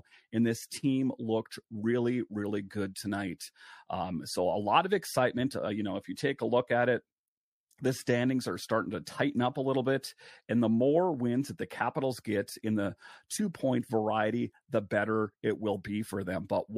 and this team looked really really good tonight um, so a lot of excitement uh, you know if you take a look at it the standings are starting to tighten up a little bit. And the more wins that the Capitals get in the two point variety, the better it will be for them. But